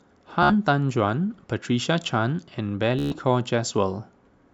Han Tan Juan Patricia Chan and Balli Kaur Jaswal